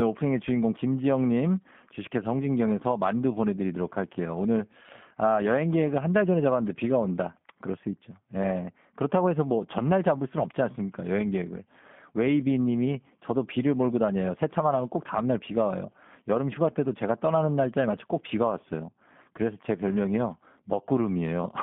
오프닝의 주인공 김지영님 주식회사 홍진경에서 만두 보내드리도록 할게요. 오늘 아, 여행 계획을 한 달 전에 잡았는데 비가 온다. 그럴 수 있죠. 예. 그렇다고 해서 뭐 전날 잡을 수는 없지 않습니까? 여행 계획을. 웨이비 님이 저도 비를 몰고 다녀요. 세차만 하면 꼭 다음날 비가 와요. 여름 휴가 때도 제가 떠나는 날짜에 맞춰 꼭 비가 왔어요. 그래서 제 별명이요. 먹구름이에요.